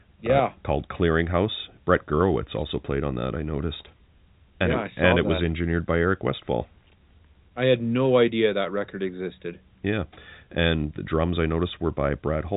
yeah. Uh, called Clearinghouse. Brett Gurewitz also played on that, I noticed. And yeah, it, I saw and that. it was engineered by Eric Westfall. I had no idea that record existed. Yeah. And the drums I noticed were by Brad